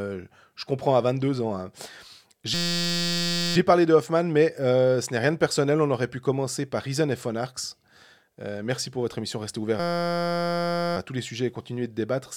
euh, je comprends, à 22 ans. Hein. J'ai parlé de Hoffman, mais euh, ce n'est rien de personnel. On aurait pu commencer par Risen et Fonarx. Euh, merci pour votre émission. Restez ouvert à tous les sujets et continuez de débattre.